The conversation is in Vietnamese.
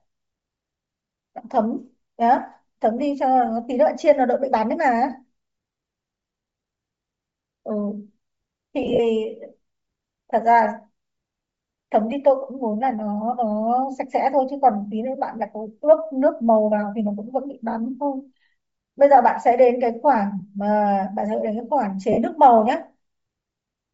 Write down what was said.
thấm đó thấm đi cho nó tí nữa chiên nó đỡ bị bắn đấy mà ừ. thì thật ra thấm đi tôi cũng muốn là nó nó sạch sẽ thôi chứ còn tí nữa bạn đặt ướp nước màu vào thì nó cũng vẫn bị bắn thôi bây giờ bạn sẽ đến cái khoản mà bạn sẽ đến cái khoản chế nước màu nhé